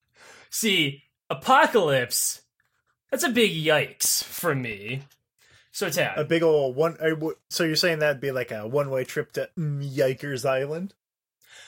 See, Apocalypse. That's a big yikes for me. So Tad, a big old one. Uh, so you're saying that'd be like a one way trip to mm, Yikers Island?